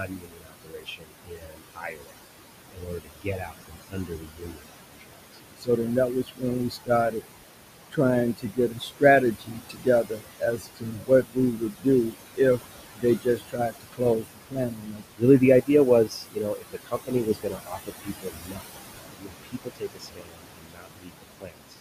union operation in Iowa, in order to get out from under the union contract. So then that was when we started trying to get a strategy together as to what we would do if they just tried to close the plant on us. Really, the idea was you know, if the company was going to offer people nothing, would people take a stand and not leave the plant